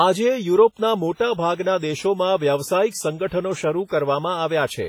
આજે, યુરોપના મોટાભાગના દેશોમાં વ્યાવસાયિક સંગઠનો શરૂ કરવામાં આવ્યા છે.